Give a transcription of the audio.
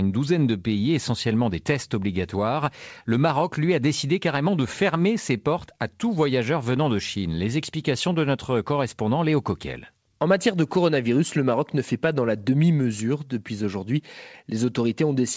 une douzaine de pays, essentiellement des tests obligatoires. Le Maroc, lui, a décidé carrément de fermer ses portes à tout voyageur venant de Chine. Les explications de notre correspondant Léo Coquel. En matière de coronavirus, le Maroc ne fait pas dans la demi-mesure. Depuis aujourd'hui, les autorités ont décidé